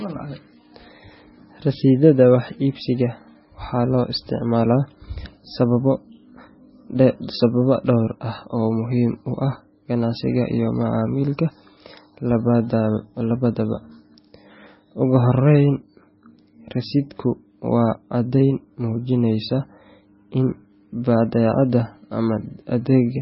Rasiidhada wax iibsiga waxaa loo isticmaalaa sababo dhowr ah oo muhiim u ah ganacsiga iyo macmiilka labadaba. Ugu horreyn, rasiidhku waa caddayn muujinaysa in badeecad ama adeeg